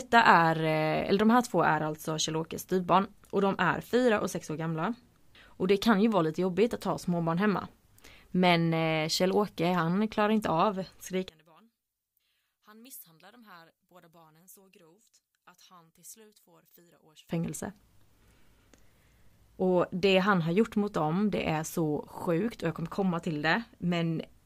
Detta är, eh, eller de här två är alltså Kjell-Åkes styvbarn och de är fyra och sex år gamla. Och det kan ju vara lite jobbigt att ha småbarn hemma. Men eh, Kjell-Åke han klarar inte av skrikande barn. Han misshandlar de här båda barnen så grovt att han till slut får fyra års fängelse. Och det han har gjort mot dem, det är så sjukt och jag kommer komma till det. Men